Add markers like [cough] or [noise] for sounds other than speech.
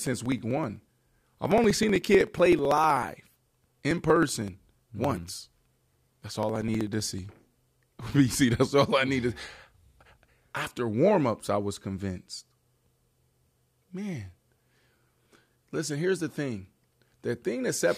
since week one. I've only seen the kid play live in person mm-hmm. once. That's all I needed to see. Bici, [laughs] that's all I needed. After warm ups, I was convinced. Man, Listen, here's the thing. The thing that